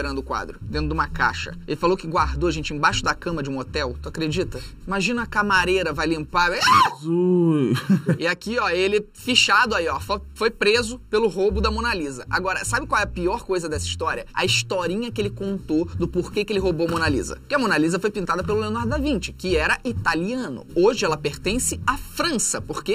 o quadro, dentro de uma caixa. Ele falou que guardou a gente embaixo da cama de um hotel, tu acredita? Imagina a camareira vai limpar. Ah! Jesus! E aqui, ó, ele fichado aí, ó, foi preso pelo roubo da Mona Lisa. Agora, sabe qual é a pior coisa dessa história? A historinha que ele contou do porquê que ele roubou a Mona Lisa. Porque a Mona Lisa foi pintada pelo Leonardo da Vinci, que era italiano. Hoje ela pertence à França, porque